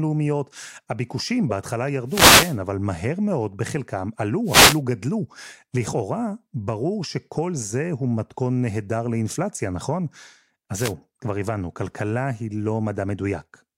הבינלאומיות. הביקושים בהתחלה ירדו, כן, אבל מהר מאוד בחלקם עלו, אפילו גדלו. לכאורה, ברור שכל זה הוא מתכון נהדר לאינפלציה, נכון? אז זהו, כבר הבנו, כלכלה היא לא מדע מדויק.